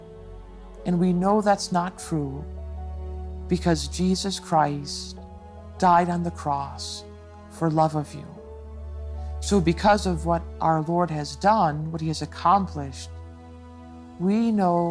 And we know that's not true because Jesus Christ died on the cross for love of you. So, because of what our Lord has done, what he has accomplished, we know